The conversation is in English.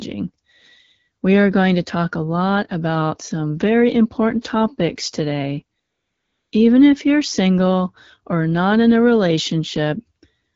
We are going to talk a lot about some very important topics today. Even if you're single or not in a relationship,